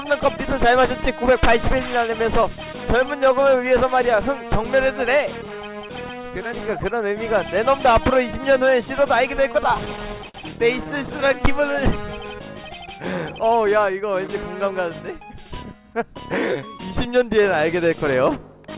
커피도 잘 마셨지 980일이나 내면서 젊은 여금을 위해서 말이야 흥 정면해도 돼 그러니까 그런 의미가 내 놈도 앞으로 20년 후에싫어도 알게 될 거다 내 있을쓸한 기분을 어야 이거 왠지 공감 가는데 20년 뒤엔 알게 될 거래요